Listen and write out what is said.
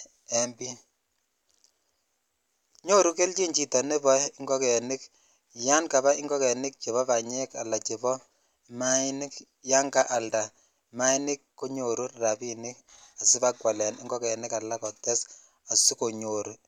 en bee nyoru kelchin chito nebo ingogenik yan kabai ingogenik chebo banyek ala chebo imainin yan kalda imainik konyoru rabinik chebakeolen igogenik alak